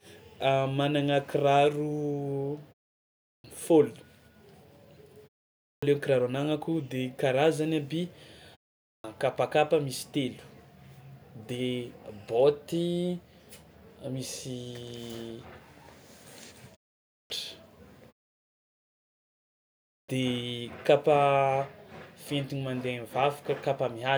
Magnana kiraro fôlo, fôlo eo kiraro agnanako de karazany aby kapakapa misy telo de baoty misy efatra de kapa fentigny mandeha mivavaka kapa mihaja